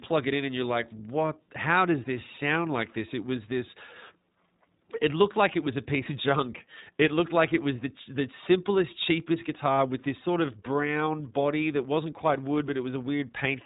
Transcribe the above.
plug it in and you're like, "What? How does this sound like this?" It was this. It looked like it was a piece of junk. It looked like it was the the simplest, cheapest guitar with this sort of brown body that wasn't quite wood, but it was a weird paint